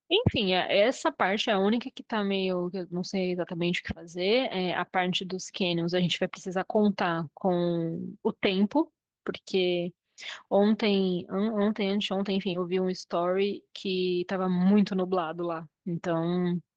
Enfim, é- essa parte é a única que tá meio. que Eu não sei exatamente o que fazer. É a parte dos canyons, a gente vai precisar contar com o tempo. Porque ontem, an- ontem, anteontem, enfim, eu vi um story que tava muito nublado lá. Então.